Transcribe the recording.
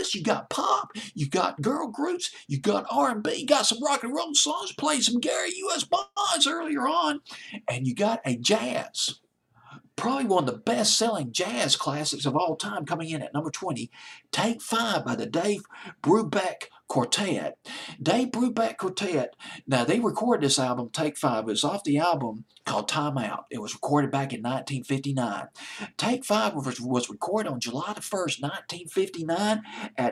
You got pop, you got girl groups, you got R&B, you got some rock and roll songs. Played some Gary U.S. Bonds earlier on, and you got a jazz probably one of the best selling jazz classics of all time, coming in at number 20, Take Five by the Dave Brubeck Quartet. Dave Brubeck Quartet, now they recorded this album, Take Five. It was off the album called Time Out. It was recorded back in 1959. Take Five was, recorded on July the 1st, 1959, at